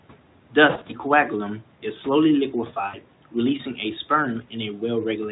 Thus, the coagulum is slowly liquefied, releasing the sperm in a well regulated